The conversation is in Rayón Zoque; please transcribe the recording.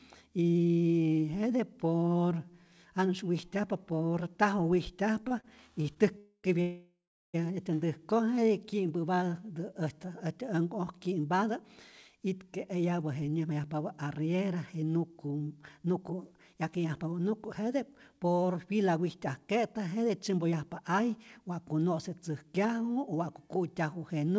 y jete pooor janu'sy wijtyajpa, pooor tajo wijtyajpa y täjkäpya äjtyä ntäjko, jetij kyi'mpäpatä äjtyä äjtyä änhku'oj kyi'mpatät, itke eyapä je nyäjmayajpapä arriera, je nuku nuku 'yaj 'ye'nhyajpapä' nuku', jete por fila wijtyajke'ta, jete tzyämpoyajpa ay, wa'ku no'se tzäjkyaju, wa'ku ku'tyaju je